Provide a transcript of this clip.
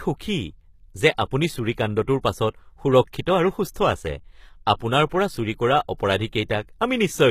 সুখী যে আপুনি চুৰিকাণ্ডটোৰ পাছত সুৰক্ষিত আৰু সুস্থ আছে। আপোনাৰ পৰা চুৰি কৰা অপৰাধীকেইটাক আমি নিশ্চয়